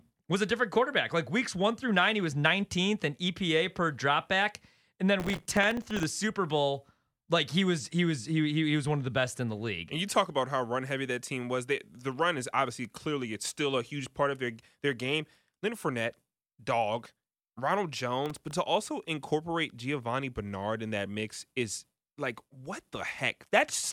was a different quarterback. Like weeks one through nine, he was 19th in EPA per dropback and then week 10 through the Super Bowl, like he was he was he, he was one of the best in the league. And you talk about how run heavy that team was. They, the run is obviously clearly it's still a huge part of their their game. Leonard Fournette, dog, Ronald Jones, but to also incorporate Giovanni Bernard in that mix is like what the heck? That's